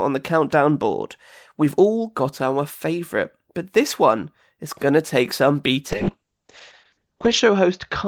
on the countdown board, we've all got our favourite, but this one is gonna take some beating quiz show host